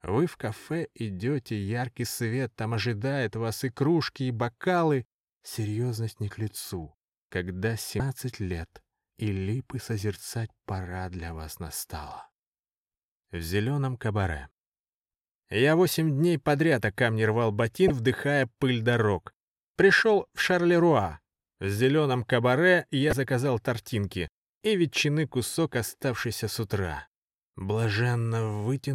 вы в кафе идете, яркий свет там ожидает вас и кружки, и бокалы. Серьезность не к лицу, когда 17 лет, и липы созерцать пора для вас настала. В зеленом кабаре. Я восемь дней подряд о камни рвал ботинки, вдыхая пыль дорог. Пришел в Шарлеруа. В зеленом кабаре я заказал тортинки и ветчины кусок, оставшийся с утра. Блаженно вытянул